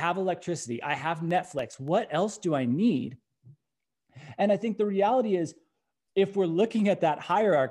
have electricity, I have Netflix. What else do I need? And I think the reality is if we're looking at that hierarchy,